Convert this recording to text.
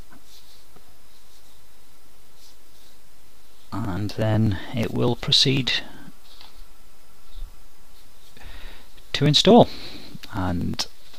and then it will proceed to install and